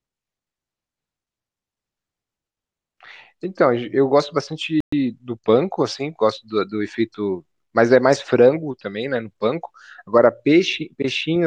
Então, eu gosto bastante do panko, assim, gosto do, do efeito, mas é mais frango também, né, no panko. Agora, peixe, peixinho,